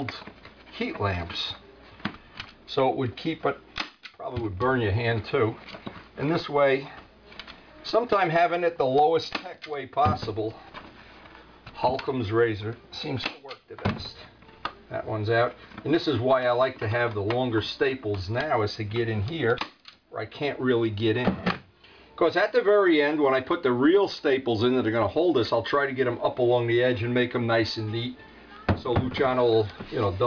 heat lamps. So it would keep it, probably would burn your hand too. And this way, sometime having it the lowest tech way possible, Occam's razor seems to work the best that one's out and this is why I like to have the longer staples now is to get in here where I can't really get in because at the very end when I put the real staples in that are going to hold this I'll try to get them up along the edge and make them nice and neat so Luciano will you know